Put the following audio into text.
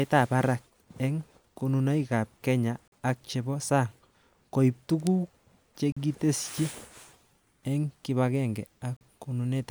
yaetab barak eng konunoikab Kenya ak chebo sang koib tuguk chekitesyi eng kibagenge ak konunetab